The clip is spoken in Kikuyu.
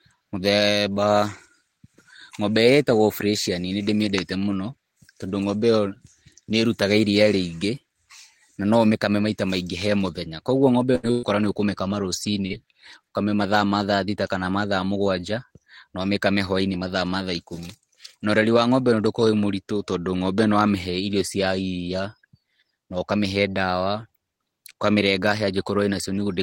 Mũthemba, ng´ombe ĩrĩa ĩtagwo Freshian nĩ ndĩmĩendete mũno, tondũ ng´ombe ĩyo nĩ ĩrutaga iria rĩingĩ, na no ũmĩkame maita maingĩ he mũthenya, kũgwo ng´ombe ĩyo nĩ ũgũkora nĩ ũkũmĩkama rũciinĩ , ũkame mathaa ma thaa thita kana thaa mũgwanja, na ũmĩkame hwai-inĩ mathaa ma thaa ikũmi , na ũreri wa ng´ombe ĩno ndũkoragwo wĩ mũritũ tondũ ng´ombe ĩno wamĩhe irio cia iria, na ũkamĩhe ndawa, ũkamĩrenga hĩa angĩkorwo ĩna cio nĩgwo